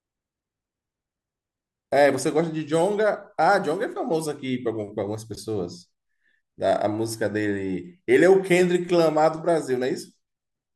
É, você gosta de Djonga? Ah, Djonga é famoso aqui para algumas pessoas. Da- A, música dele. Ele é o Kendrick Lamar do Brasil, não é isso?